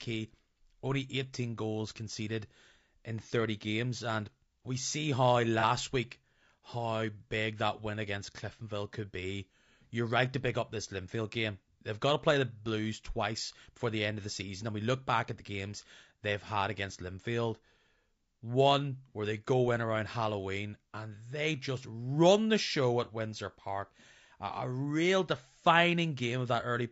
key. Only 18 goals conceded in 30 games, and we see how last week how big that win against Cliftonville could be. You're right to pick up this Linfield game. They've got to play the Blues twice before the end of the season. And we look back at the games they've had against Linfield. One where they go in around Halloween and they just run the show at Windsor Park. A, a real defining game of that early